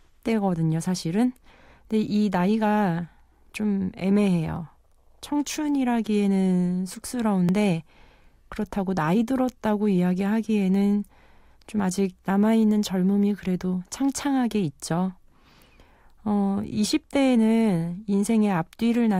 30대거든요, 사실은. 근데 이 나이가 좀 애매해요. 청춘이라기에는 쑥스러운데 그렇다고 나이 들었다고 이야기하기에는 좀 아직 남아있는 젊음이 그래도 창창하게 있죠. 어, 20대에는 인생의 앞뒤를